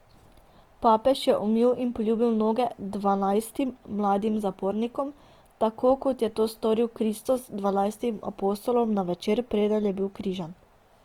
Papež je umil in poljubil noge dvanajstim mladim zapornikom, tako kot je to storil Kristus dvanajstim apostolom na večer, preden je bil križan.